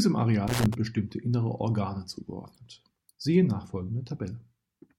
Diesem Areal sind bestimmte innere Organe zugeordnet, siehe nachfolgende Tabelle.